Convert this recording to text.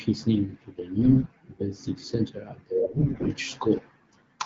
his name to the new "Belstead Centre" at Woodbridge School.